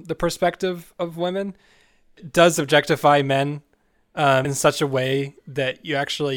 the perspective of women, it does objectify men um, in such a way that you actually